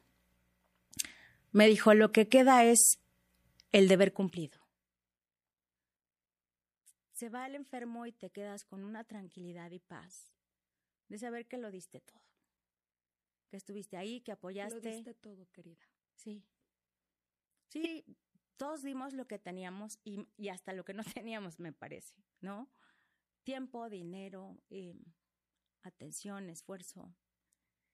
me dijo, lo que queda es el deber cumplido. Se va el enfermo y te quedas con una tranquilidad y paz de saber que lo diste todo, que estuviste ahí, que apoyaste. Lo diste todo, querida. Sí. Sí, todos dimos lo que teníamos y, hasta lo que no teníamos, me parece, ¿no? Tiempo, dinero, eh, atención, esfuerzo